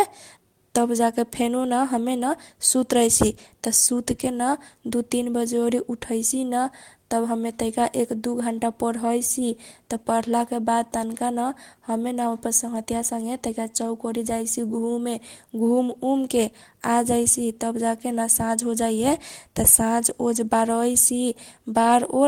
तब जाके फेनु न हमे न सुत रहैसै त सुतकेन दु, तिन बजे ओरी उठैसी न । तब हमे तैका न एक, दु, घन्टा पढैसी तब पढला के बाद तनका न हमे न अपन संगघतीया सब संगे न चौक ओरी जाइसी घुमे। घुम उम के आ जाइसी तब जाके न साझ होजाइये त साझ ओझ बारैसी साझ ओझ बार